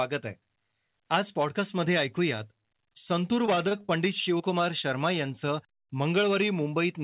स्वागत आहे आज पॉडकास्टमध्ये ऐकूयात संतूर वादक पंडित शिवकुमार शर्मा यांचं मंगळवारी मुंबईत